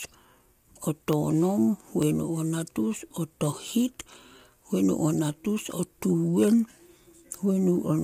o tonom, huenu o natus o tohit, huenu o natus o tuwen, huenu o